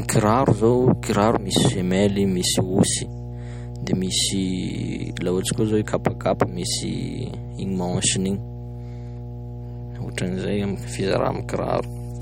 kiraro zao: kiraro misy semelle, misy housse, de misy laha ohatsy koa zao i kapakapa misy igny manche-ny igny, otran'izay am' fizaran'ny kiraro.